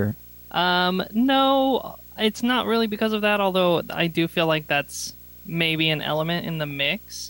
Um, no, it's not really because of that, although I do feel like that's maybe an element in the mix.